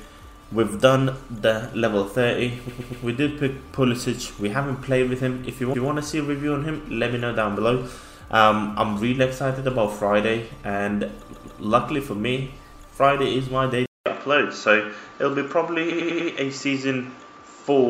we've done the level 30 we did pick Pulisic we haven't played with him if you want to see a review on him let me know down below um, I'm really excited about Friday and luckily for me Friday is my day to upload, so it'll be probably a season full